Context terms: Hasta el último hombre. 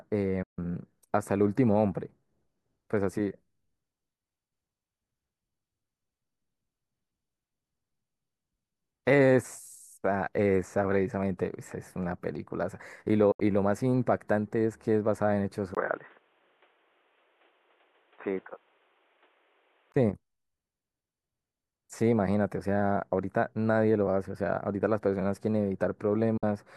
em, Hasta el último hombre. Pues así, esa, esa precisamente, pues, es una película. Y lo, y lo más impactante es que es basada en hechos reales. Sí, to- sí. Sí, imagínate, o sea, ahorita nadie lo hace, o sea, ahorita las personas quieren evitar problemas,